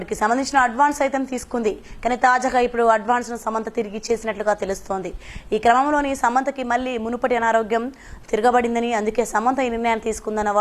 వాటికి సంబంధించిన అడ్వాన్స్ సైతం తీసుకుంది కానీ తాజాగా ఇప్పుడు అడ్వాన్స్ను సమంత తిరిగి ఇచ్చేసినట్లుగా తెలుస్తోంది ఈ క్రమంలోని సమంతకి మళ్ళీ మునుపటి అనారోగ్యం తిరగబడిందని అందుకే సమంత ఈ నిర్ణయాన్ని తీసుకుందన్న